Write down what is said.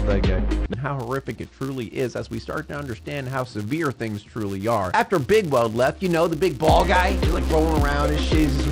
that guy. How horrific it truly is as we start to understand how severe things truly are. After Bigweld left, you know, the big ball guy, he's like rolling around and shit. He's just